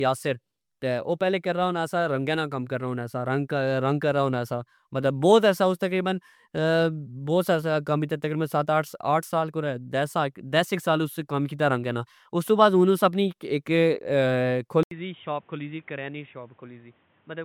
یاسر او پہلے کرنا ہونا سا رنگہ نا کم کرنا ہونا سا رنگ کرنا ہونا مطلب بوت عرصہ تقریبن بوت سا کم ایتھہ تقریبن آٹھسال کرہ دیس اک سال اس کم کیتا رنگہ نا استو بعد ہن اس اپنی اک کھولی سی شاپ کھولی سی کرینی شاپ کھولی سی مطلب